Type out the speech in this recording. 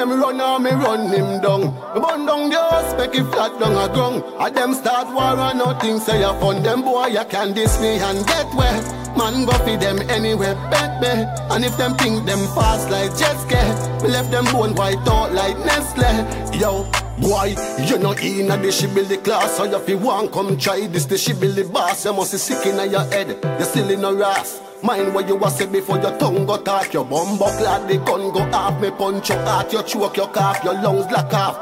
them run on me, run him down. Me bun down the house, make it flat down a ground. A them start war and nothing say a fun. Them boy you can diss me and get wet. Man go feed them anywhere, bet me. And if them think them fast like jet ski, me left them bone white out like Nestle. Yo, Boy, you know in the Shibbly class So if you want come try this, the Shibbly boss You must be sick in your head, you still in a rass Mind what you was say before your tongue go talk, Your bum clad, the gun go half Me punch your heart, you choke your calf Your lungs lock half.